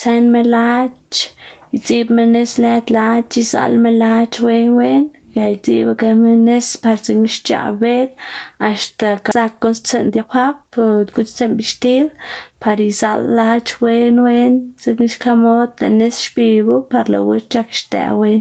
sënma lac̲h̲, idziꞌbma nis lëd lac̲h̲, izaꞌlma lac̲h̲ wen wen ga idziꞌbagame nis par dzikna xc̲h̲aꞌ beꞌd, axta ga zak guꞌnnstsiꞌn diafab o guꞌnnstsiꞌn bixtil par izaꞌl lac̲h̲ wen wen, dzekna xka mod lëꞌ nis xbibo, par lëꞌwu c̲h̲ak xdëꞌ wen.